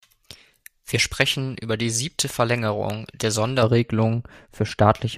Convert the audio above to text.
Wir sprechen über die siebte Verlängerung der Sonderregelung für staatliche